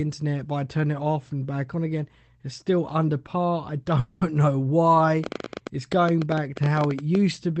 internet, by turning it off and back on again. It's still under par. I don't know why. It's going back to how it used to